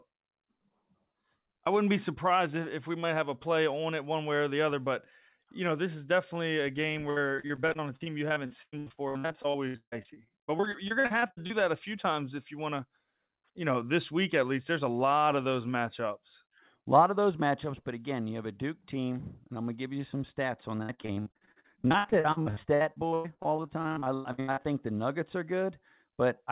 I wouldn't be surprised if, if we might have a play on it one way or the other. But you know, this is definitely a game where you're betting on a team you haven't seen before, and that's always dicey. But we're, you're going to have to do that a few times if you want to. You know, this week at least, there's a lot of those matchups. A lot of those matchups, but again, you have a Duke team, and I'm going to give you some stats on that game. Not that I'm a stat boy all the time. I, I mean, I think the Nuggets are good, but I